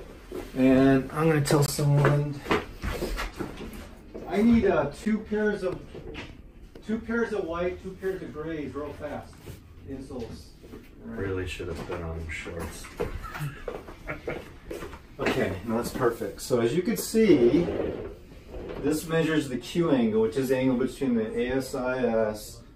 And I'm gonna tell someone I need uh, two pairs of two pairs of white, two pairs of grays, real fast insoles. Right. Really should have been on shorts. okay, that's perfect. So as you can see, this measures the Q angle, which is the angle between the ASIS,